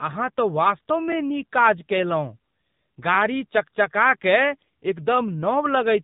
अहाँ तँ वास्तवमे नीक काज कयलहुँ। गाड़ी चकचका कए एकदम नव लगैत